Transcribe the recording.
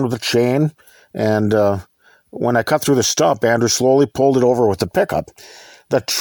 with a chain. And uh, when I cut through the stump, Andrew slowly pulled it over with the pickup the